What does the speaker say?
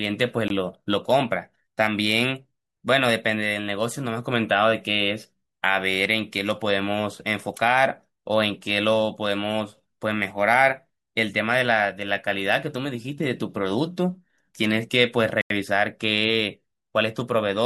cliente pues lo, lo compra. También, bueno, depende del negocio, no me has comentado de qué es, a ver en qué lo podemos enfocar o en qué lo podemos pues mejorar. El tema de la, de la calidad que tú me dijiste de tu producto, tienes que pues revisar qué cuál es tu proveedor,